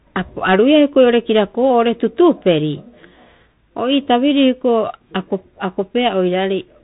a ruiia hiokoi kirakoo'o oo'ore tutuperi o ii tabiriri hioko'i a kopeea oiraarei.